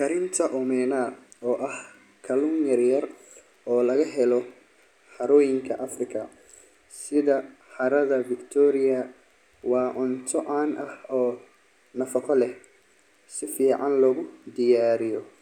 Karinta omena waa kalun yar yar oo laga helo xaroyinka africa sitha xaraada Victoria waa cunto can ah oo nafaqo leh sifican logu diyariyo